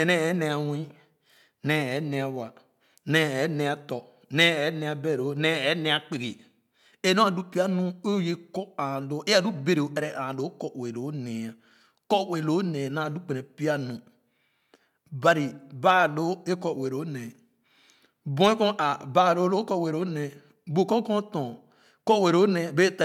ne a nea mü ne é nee wa nee é nee kpugi e nor a lu pya nu o yɛ kɔ aa loo é alu bɛrɛ o ɛrɛ aaloo kɔ ue loo nee kɔ ue loo nee naa lu gbene pie nu bari baa nor e kɔ ue loo nee buɛ ken o aa baa loo kɔ ue loo nee bu goh ken o tɔn kɔ ue loo nee bee tere